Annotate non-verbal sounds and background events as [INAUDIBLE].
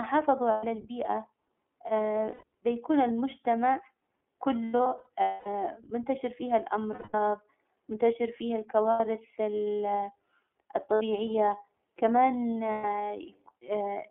حافظوا على البيئة [HESITATION] بيكون المجتمع كله [HESITATION] منتشر فيها الأمراض، منتشر فيها الكوارث [HESITATION] الطبيعية، كمان [HESITATION]